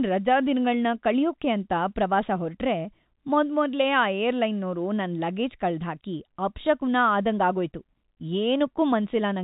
ರಜಾದಿನಗಳ್ನ ಕಳ್ಯೋಕೆ ಅಂತ ಪ್ರವಾಸ ಹೊರ್ಟ್ರೆ ಮೊದ್ಮೊದ್ಲೇ ಆ ಏರ್‌ಲೈನ್‌ನೋರು ನನ್‌ ಲಗೇಜ್ ಕಳ್ದ್‌ಹಾಕಿ ಅಪಶಕುನ ಆದಂಗಾಗೋಯ್ತು, ಏನಕ್ಕೂ ಮನ್ಸಿಲ್ಲ